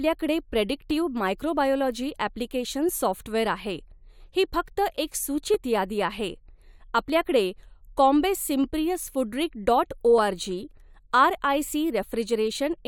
आपल्याकडे predictive microbiology application software आहे ही फक्त एक सूचित यादी आहे आपल्याकडे ComBase Symprevius FoodRisk dot org RIC refrigeration